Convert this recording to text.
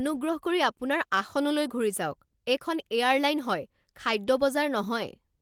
অনুগ্ৰহ কৰি আপোনাৰ আসনলৈ ঘূৰি যাওক। এইখন এয়াৰলাইন হয়, খাদ্য বজাৰ নহয়!